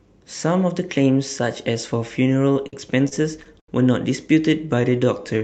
some of the claims such as for funeral expenses were not disputed by the doctors